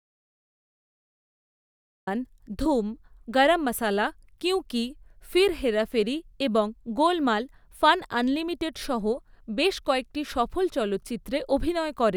'বাগবান', 'ধুম', 'গরম মাসালা', 'কীয়ু কি', 'ফির হেরা ফেরি' এবং 'Golmaal fun unlimited' সহ বেশ কয়েকটি সফল চলচ্চিত্রে অভিনয় করেন।